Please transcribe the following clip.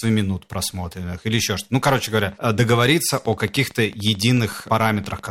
минут просмотренных или еще что-то. Ну, короче говоря, э, договориться о каких-то единых параметрах,